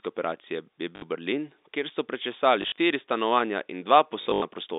operacije je bil Berlin, kjer so prečesali štiri stanovanja in dva poslovna prostora.